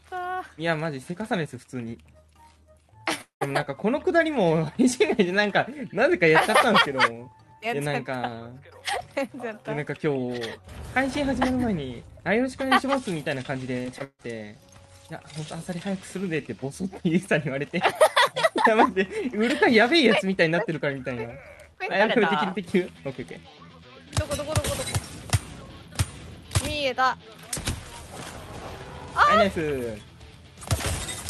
た。いやマジせかさないです普通に。でもなんかこのくだりも以外でなんかなぜかやっちゃったんですけど。い やなんか でなんか今日配信始める前に「あよろしくお願いします」みたいな感じで喋って「いやほんとあさり早くするで」ってボソってゆうさんに言われて「やばいでウルカやべえやつみたいになってるから」みたいな「あやくできるできる」オッケーオッケーどこどこどこどこ見えたあナイス